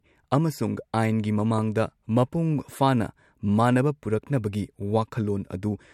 ꯑꯃꯁꯨꯡ ꯑꯥꯏꯟꯒꯤ ꯃꯃꯥꯡꯗ ꯃꯄꯨꯡ ꯐꯥꯅ ꯃꯥꯟꯅꯕ ꯄꯨꯔꯛꯅꯕꯒꯤ ꯋꯥꯈꯜꯂꯣꯟ ꯑꯗꯨ